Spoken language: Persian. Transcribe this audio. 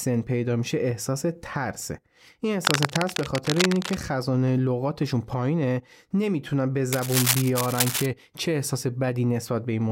سن پیدا میشه احساس ترسه این احساس ترس به خاطر اینه که خزانه لغاتشون پایینه نمیتونن به زبون بیارن که چه احساس بدی نسبت به این